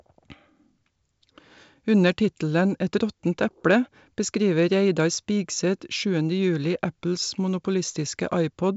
Under tittelen "Et råttent eple" beskriver Reidar Spigseth sjuende juli Apples monopolistiske iPod-